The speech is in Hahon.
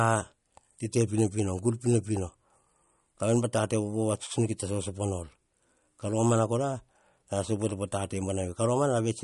te pinopino, gur pinopino. Ka veni po tate po vatsuts nor kita so sopo nor. Ka pa romana kora, nara sopuer pa tate buanavi, ka romana nara vets